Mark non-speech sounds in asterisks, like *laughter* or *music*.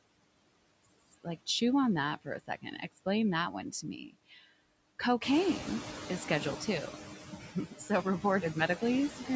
Like, chew on that for a second. Explain that one to me. Cocaine is Schedule 2 so *laughs* reported medical use,